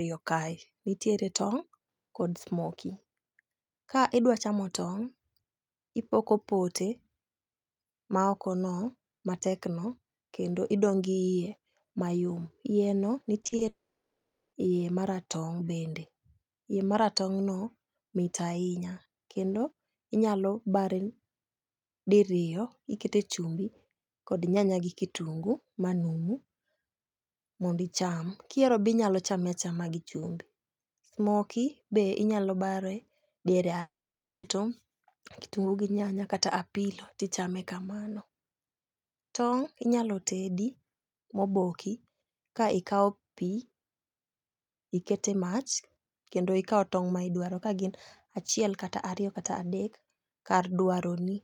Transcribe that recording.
ariyo kae nitiere tong' kod smokey. Ka idwa chamo tong' ipoko pote ma oko no matek no kendo idong' gi iye mayom iye no nitiere iye maratong' bende . Iye maratong' no mit ahinya kendo inyalo bare diriyo ikete chumbi kod nyanya gi kitungu manumu mondi cham. Kihero binyalo chame achama gi chumbi. Smokey be inyalo bare diere tiketo kitungu gi nyanya kata apilo tichame kamano. Tong' inyalo tedi moboki ka ikawo pii ikete mach kendo ikawo tong' ma idaro kgin achiel kata ariyo kata adek kar dwaro ni